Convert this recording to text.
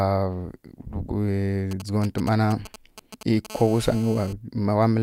dzǝghontwǝ ma na e ko wuwsangyǝ mi wana